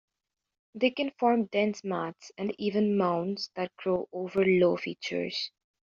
They can form dense mats and even mounds that grow over low features.